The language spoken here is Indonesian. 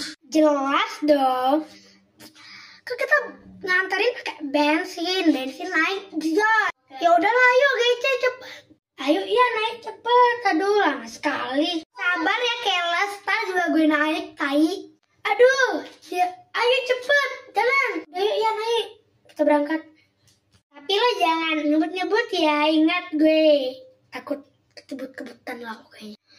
jelas dong kan kita nganterin pakai bensin bensin naik juga ya udahlah yuk guys cepet gue naik, tai. Aduh, ya, ayo cepet, jalan. Ayo, ya naik. Kita berangkat. Tapi lo jangan ngebut-ngebut ya, ingat gue. Takut kebut-kebutan lah pokoknya.